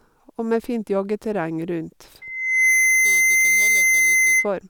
Og med fint joggeterreng rundt f, sånn at hun kan holde seg litt i form.